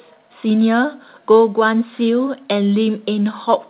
Senior Goh Guan Siew and Lim Eng Hock